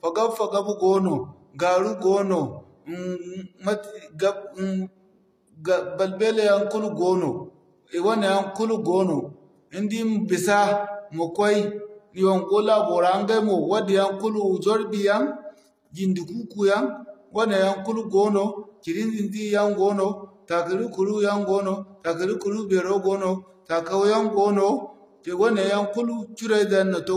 Fagab-fagab goono, gaaru goono, mate gabu balbeela yaŋ kulu goono, i wane yaŋ kulu goono. Ni di ma bisa, ma koy yongo laabo ra, ɲgay mo wadin yaŋ kulu, zorbi yaŋ, jinde kuuku yaŋ, wane yaŋ kulu goono ciri zinzi yaŋ goono, takaru-karu yaŋ goono, takaru-karu beero goono, takau yaŋ goono, ce wane yaŋ kulu curaizey yaŋ no. Toh